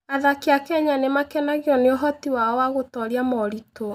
Athaki a Kenya nĩ makenagio nĩ ũhoti wao wa gũtooria moritũ.